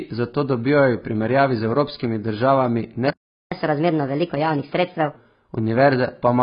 zato dobivajo v primerjavi z evropskimi državami nesorazmerno veliko javnih sredstev, univerze pa